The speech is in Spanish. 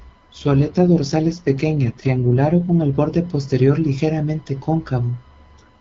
Su aleta dorsal es pequeña, triangular o con el borde posterior ligeramente cóncavo.